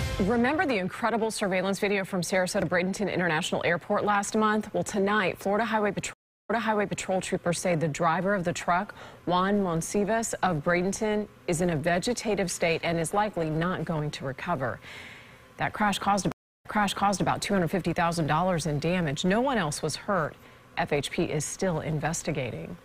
Remember the incredible surveillance video from Sarasota Bradenton International Airport last month? Well, tonight, Florida Highway Patrol troopers say the driver of the truck, Juan Monsivas of Bradenton, is in a vegetative state and is likely not going to recover. That crash caused about $250,000 in damage. No one else was hurt. FHP is still investigating.